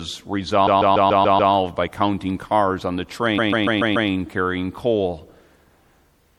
was resolved by counting cars on the train carrying coal.